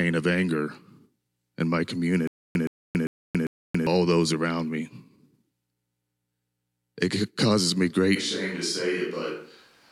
of anger in my community all those around me. It causes me great shame to say it, but